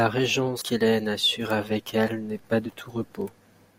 régence, qu'Hélène assure avec l' n'est pas de tout repos.